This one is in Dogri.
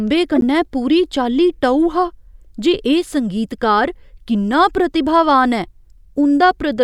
चंभे कन्नै पूरी चाल्ली टऊ हा जे एह् संगीतकार किन्ना प्रतिभावान ऐ। उं'दा